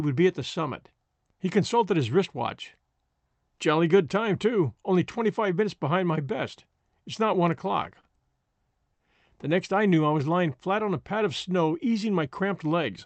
would be at the summit. He consulted his wristwatch. Jolly good time, too, only twenty five minutes behind my best. It's not one o'clock. The next I knew, I was lying flat on a pad of snow, easing my cramped legs,